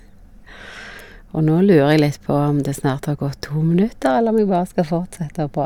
Og nå lurer jeg litt på om det snart har gått to minutter, eller om jeg bare skal fortsette å